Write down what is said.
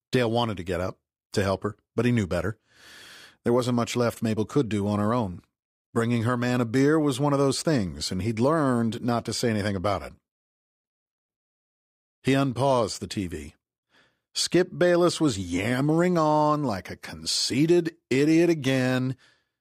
Dale wanted to get up, to help her, but he knew better. There wasn't much left Mable could do on her own, Bringing her man a beer was one of those things, and he'd learned not to say anything about it. He unpaused the TV. Skip Bayless was yammering on like a conceited idiot again.